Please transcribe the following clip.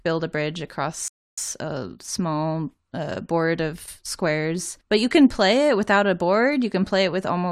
build a bridge across a small a board of squares. But you can play it without a board. You can play it with almost